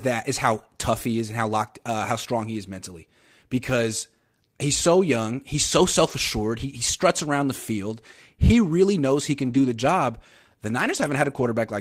that is how tough he is and how locked, uh, how strong he is mentally, because he's so young, he's so self assured, he, he struts around the field, he really knows he can do the job. The Niners haven't had a quarterback like